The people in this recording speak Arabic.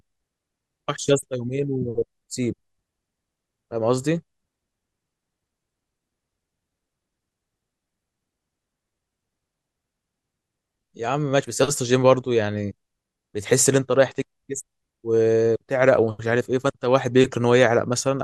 الوحش يا اسطى يومين وتسيب فاهم قصدي؟ يا عم ماشي بس يا اسطى الجيم برضه يعني بتحس إن أنت رايح تكسب جسم وبتعرق ومش عارف إيه فأنت واحد بيكره إن هو يعرق مثلا